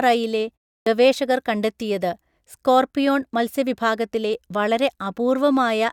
ഗവേഷകർ കണ്ടെത്തിയത് സ്കോർപിയോൺ മത്സ്യവിഭാഗത്തിലെ വളരെ അപൂർവമായ